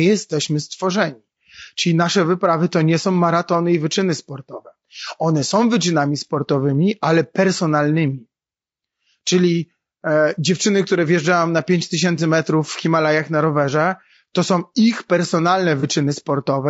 jesteśmy stworzeni. Czyli nasze wyprawy to nie są maratony i wyczyny sportowe. One są wyczynami sportowymi, ale personalnymi. Czyli e, dziewczyny, które wjeżdżałam na 5000 metrów w Himalajach na rowerze, to są ich personalne wyczyny sportowe